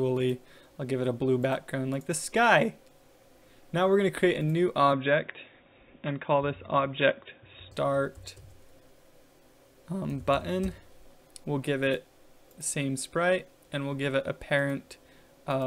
visually. I'll give it a blue background like the sky. Now we're going to create a new object and call this object start um, button, we'll give it same sprite and we'll give it a parent